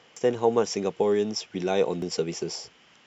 understand how much Singaporeans rely on services